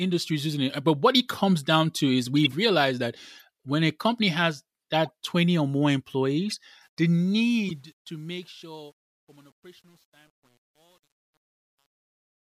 industries using it. But what it comes down to is we've realized that when a company has that 20 or more employees, the need to make sure from an operational standpoint, all the instruction on how work is